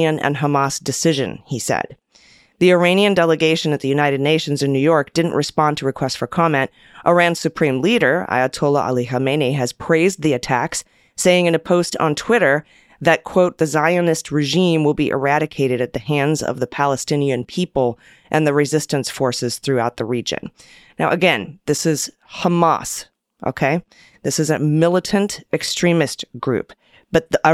and Hamas decision, he said. The Iranian delegation at the United Nations in New York didn't respond to requests for comment. Iran's supreme leader, Ayatollah Ali Khamenei, has praised the attacks, saying in a post on Twitter that, quote, the Zionist regime will be eradicated at the hands of the Palestinian people and the resistance forces throughout the region. Now, again, this is Hamas, okay? This is a militant extremist group, but the,